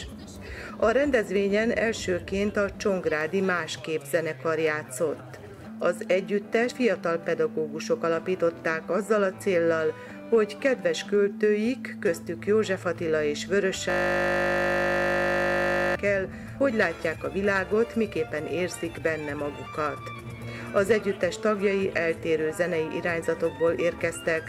A rendezvényen elsőként a Csongrádi Másképp zenekar játszott. Az együttest fiatal pedagógusok alapították azzal a céllal, hogy kedves költőik, köztük József Attila és Vörös el, hogy látják a világot, miképpen érzik benne magukat. Az együttes tagjai eltérő zenei irányzatokból érkeztek.